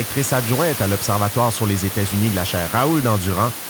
directrice adjointe à l'Observatoire sur les États-Unis de la chaire Raoul Dandurand,